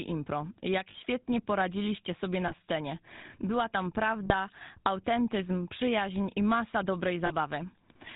impro, jak świetnie poradziliście sobie na scenie. Była tam prawda, autentyzm, przyjaźń i masa dobrej zabawy.